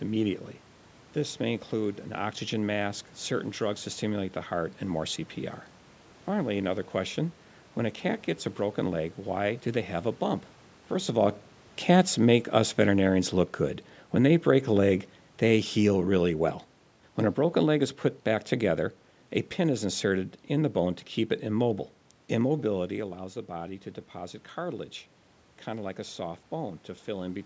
immediately. This may include an oxygen mask, certain drugs to stimulate the heart, and more CPR. Finally, another question when a cat gets a broken leg, why do they have a bump? First of all, cats make us veterinarians look good. When they break a leg, they heal really well. When a broken leg is put back together, a pin is inserted in the bone to keep it immobile. Immobility allows the body to deposit cartilage kind of like a soft bone to fill in